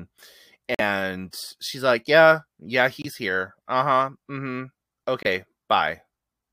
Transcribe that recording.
and she's like yeah yeah he's here uh-huh mm-hmm okay, bye.